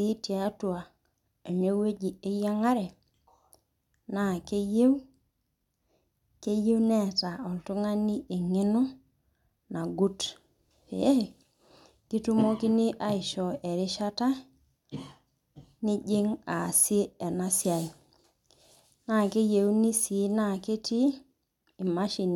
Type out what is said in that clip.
sii tiatua ene wueji eyiangare naa keyieu neeta oltungani eyiangare nagut .pee kitumokini aishoo erishata nijing aasie ena siai. naa keyieuni sii naa ketii imashinini